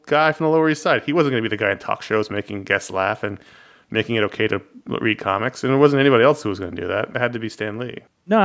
guy from the Lower East Side. He wasn't going to be the guy in talk shows making guests laugh and making it okay to read comics. And it wasn't anybody else who was going to do that. It had to be Stan Lee. No,